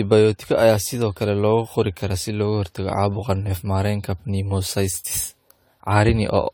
Antibiyootiko ayaa sidoo kale loo qori karaa si looga hortago caabuqa neef-mareenka, pneumocystis carini